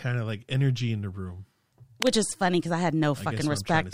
kind of like energy in the room which is funny because I had no fucking respect